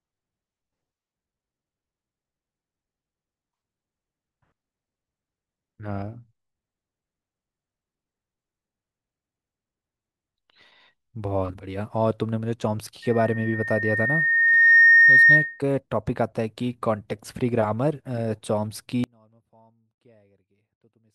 हाँ बहुत बढ़िया और तुमने मुझे चॉम्स्की के बारे में भी बता दिया था ना तो इसमें एक टॉपिक आता है कि कॉन्टेक्स्ट फ्री ग्रामर चॉम्स्की